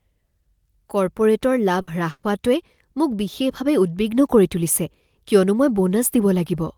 কৰ্পৰেটৰ লাভ হ্ৰাস হোৱাটোৱে মোক বিশেষভাৱে উদ্বিগ্ন কৰি তুলিছে কিয়নো মই বোনাছ দিব লাগিব।